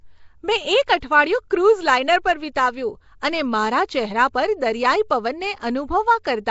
મેં એક અઠવાડિયું ક્રુઝ લાઇનર પર વિતાવ્યું, અને મારા ચહેરા પર દરિયાઈ પવનને અનુભવવા